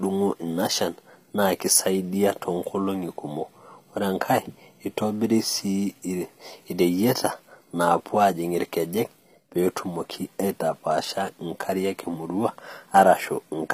nadung'o ina shan naa kisaidia too nkolong'i kumok. ore enake naa kitobiri sii ireyiata naapuo aaajing irkejek, arashu naapuo aajing'